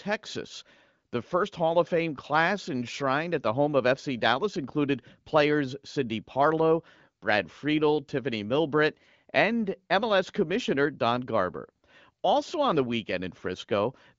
Texas. The first Hall of Fame class enshrined at the home of FC Dallas included players Cindy Parlow, Brad Friedel, Tiffeny Milbrett, and MLS Commissioner Don Garber. Also on the weekend in Frisco,